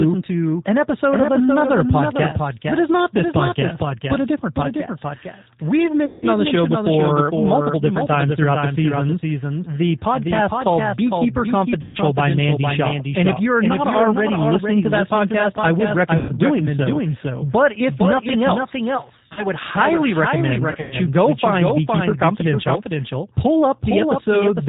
listen to an episode of another podcast that is not this podcast, but a different podcast. We've mentioned on the show before multiple different times throughout the seasons the podcast called Beekeeper Confidential by Mandy Shaw. And if you're not already listening to that podcast, I would recommend doing so. But if nothing else, I would highly recommend that you go find Beekeeper Confidential, pull up the episode